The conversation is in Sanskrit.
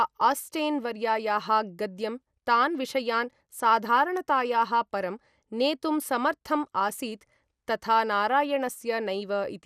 आस्टेन् वर्यायाः गद्यं तान् विषयान् साधारणतायाः परं नेतुम् समर्थम् आसीत्, तथा नारायणस्य नैव इति।